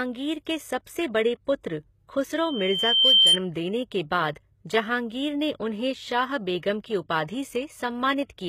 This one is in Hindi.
जहाँगीर के सबसे बड़े पुत्र खुसरो मिर्जा को जन्म देने के बाद जहाँगीर ने उन्हें शाह बेगम की उपाधि से सम्मानित